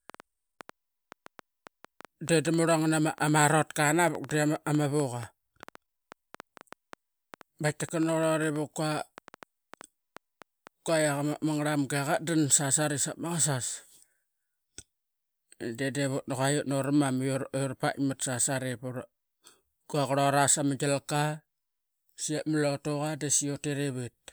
i ngana ama kanavuk di ama vuqu. Baqaitik raqurla bep mangarl manga qatdan sasari savat ma qasas de divut, di quai uturamam i urapaitmat sasari ip qurlaut sama gialka. Sep ma lotuqa da saii utit ivit